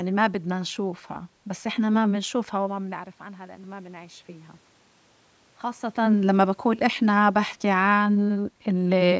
يعني ما بدنا نشوفها بس احنا ما بنشوفها وما بنعرف عنها لانه ما بنعيش فيها خاصة لما بقول احنا بحكي عن اللي